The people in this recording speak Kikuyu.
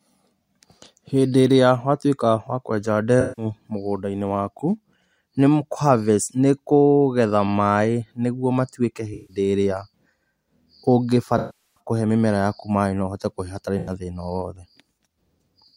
Hĩndĩ ĩrĩa watuĩka wa kũenja ndemu mũgũnda-inĩ waku, nĩ mũ kũ harvest nĩ kũgetha maĩ nĩguo matuĩke hĩndĩ ĩrĩa ũngĩbatara kũhe mĩmera yaku maĩ na ũhote kũhe hatarĩ thĩna o wothe.